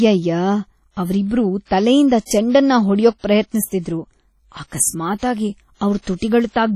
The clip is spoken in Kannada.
ಅಯ್ಯಯ್ಯಾ! ಅವ್ರಿಬ್ರೂ ತಲೆಯಿಂದ ಚೆಂಡನ್ನ ಹೊಡ್ಯೋಕ್ ಪ್ರಯತ್ನಿಸ್ತಿದ್ರು, ಅಕಸ್ಮಾತ್ತಾಗಿ ಅವ್ರ್ ತುಟಿಗಳು